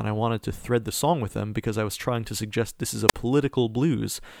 and I wanted to thread the song with them because I was trying to suggest this is a political blues.